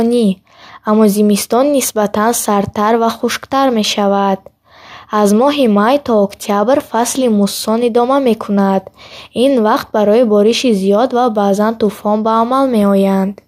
боронӣ, аммо зимистон нисбатан сардтар ва хушктар мешавад. Аз моҳи май то октябр фасли муссон идома мекунад, ин вақт боришоти зиёд ва баъзан тӯфон ба амал меоянд.